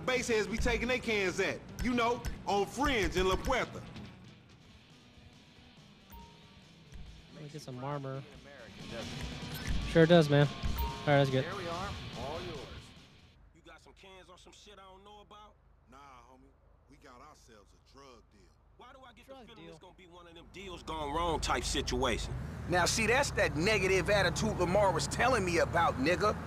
baseheads be taking their cans at. You know, on Fringe in La Puerta. Let me get some armor. Sure does, man. All right, that's good. You got some cans or some shit I don't know about? Nah, homie. We got ourselves a drug deal. Why do I get drug the feeling deal. it's gonna be one of them deals gone wrong type situation? Now, see, that's that negative attitude Lamar was telling me about, nigga.